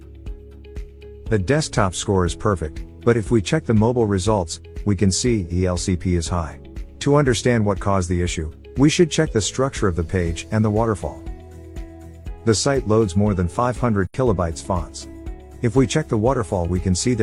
The desktop score is perfect, but if we check the mobile results, we can see ELCP is high. To understand what caused the issue, we should check the structure of the page and the waterfall. The site loads more than 500 kilobytes fonts. If we check the waterfall we can see there